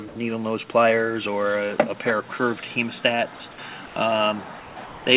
of needle nose pliers or a, a pair of curved hemostats. Um, they,